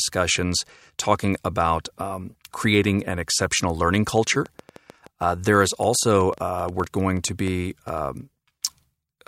discussions talking about um, creating an exceptional learning culture. Uh, there is also, uh, we're going to be um,